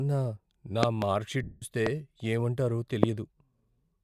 నా mark sheet చూస్తే, ఏమంటారో తెలియదు.